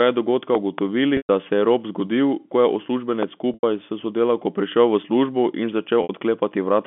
kraj dogodka ugotovili, da se je rop zgodil, ko je uslužbenec skupaj s sodelavko prišel v službo in začel odklepati vrata